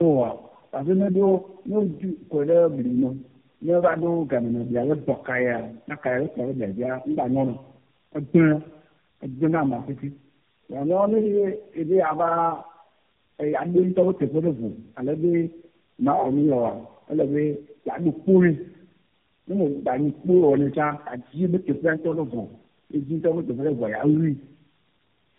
oa- parce que ne eɖo- ne wó duì kɔeɖe ebli me, ne eva ɖo gayime eblia le gbɔ akaya, ne akaya le kɔ ɖe blia dzia, m'gba nyon na oo. Egble na- egble na ama kekem. Vɔa nuwan ne ebe yeava yea ɖo ye ŋutɔ ƒe teƒe ɖe vo, ale be mawɔ nuya oa, ele be yea ɖo kpo ne. Ne me gba nyi kpo ewɔ neo tsã, adzi yebe teƒea ŋutɔ ɖe vo. Ne edzi ye ŋutɔ be teƒea ɖe voa, yea wui.